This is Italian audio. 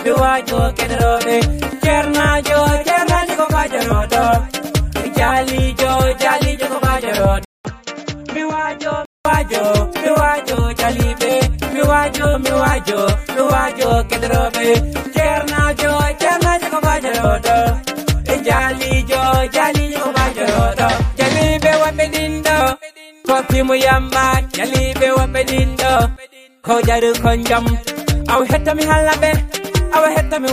mi wajo k e d r o b e do mi wajo mi wajo mi wajo jalibe mi wajo mi wajo mi wajo kedrobe cerna jo cerna jo bajaro do e jali jo jali jo bajaro do jalibe wa medindo ko timu yamba jalibe wa medindo ko jaru konjam aw hetta mi halabe aw hetta mi